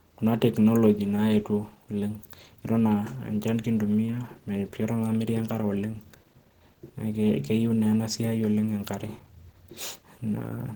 kuna technology naetuo oleng. Eton ah enchan kintumia, eton naa metii enkare oleng, keyieu naa enasiai oleng enkare.